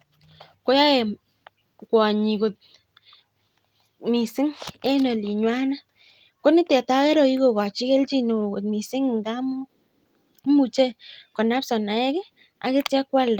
koyae kwanyik mising en ulinywanet konitet agere kokikokachi kelchin neon kot mising ngamun imuche konab sonoek akitya kwalda